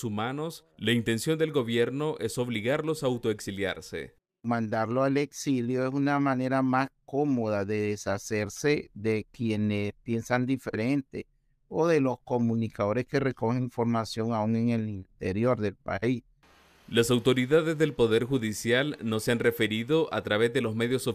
humanos, la intención del gobierno es obligarlos a autoexiliarse. Mandarlo al exilio es una manera más cómoda de deshacerse de quienes piensan diferente o de los comunicadores que recogen información aún en el interior del país. Las autoridades del Poder Judicial no se han referido a través de los medios